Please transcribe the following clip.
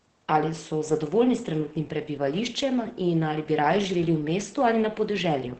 Ali so zadovoljni s trenutnim prebivališčem in ali bi raje živeli v mestu ali na podeželju?